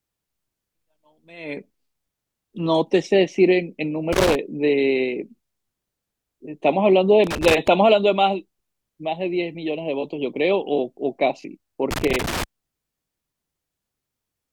No me- no te sé decir en, en número de, de, estamos hablando de, de- estamos hablando de más, más de 10 millones de votos, yo creo, o, o casi, porque